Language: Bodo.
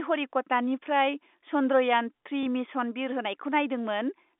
श्रीहरिक'टानिफ्राय चन्द्रयान थ्रि मिशन बिरहोनायखौ नायदोंमोन